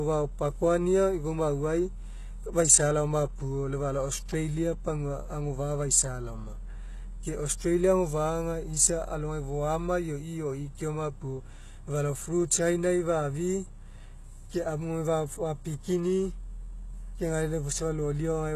fapakoania ifou mauai faisa laoma puo lau falao australia pagua agofa'a faisa laoma. Ke australia agofa'a aga isa alogai foama ioina ioina keoma puo falao fruits gainai fafi'i ke amu gainai fa'pickini'i ke gaina afugai safa loli agao gae